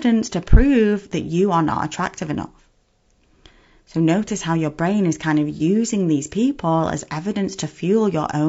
evidence to prove that you are not attractive enough. So notice how your brain is kind of using these people as evidence to fuel your